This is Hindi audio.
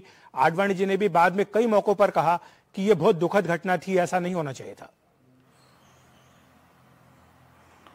आडवाणी जी ने भी बाद में कई मौकों पर कहा कि ये बहुत दुखद घटना थी ऐसा नहीं होना चाहिए था